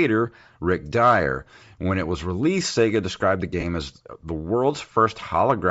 Rick Dyer. When it was released, Sega described the game as the world's first holographic